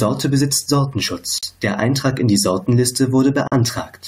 Sorte besitzt Sortenschutz, der Eintrag in die Sortenliste wurde beantragt.